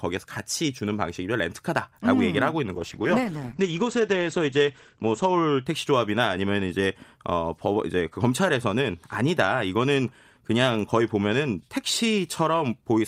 거기에서 같이 주는 방식이죠. 렌트카다라고 음. 얘기를 하고 있는 것이고요. 네네. 네. 근데 이것에 대해서 이제 뭐 서울 택시조합이나 아니면 이제 어, 법 이제 검찰에서는 아니다. 이거는 그냥 거의 보면은 택시처럼 보이